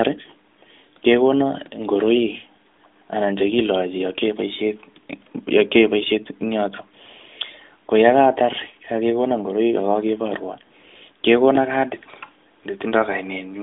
kekona ngoroik anan che kilochi ya kiaei poishet eng yotok. Ko yekaatar kakekona ngoroik ako kakiporwa kekona kadit netindoi kainennyu